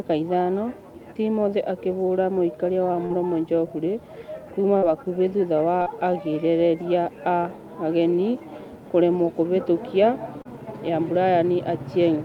dagĩka ithano , timothy akĩhũra mũikarĩa wa mũromo jeoffrey kuma hakuhĩ thutha wa agirereria a ageni kũremwo kũhetokia .....ya brian achieng.